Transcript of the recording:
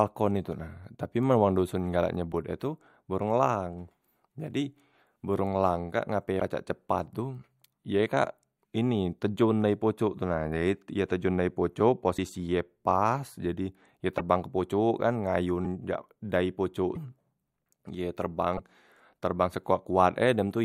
palkon itu na, tapi men wong doson galak nyebut e tu borong elang. Jadi borong elang kak ngape ye pacak cepat tu ye kak ini terjon dari pocok tu na, jade ye tejon dari pocok posisi ye pas jadi ye terbang ke pocok kan ngayon dak dayi pocok ye terbang terbang sekoat- koat e dem tu